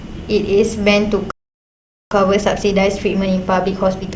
it is meant to cover subsidised treatment in public hospitals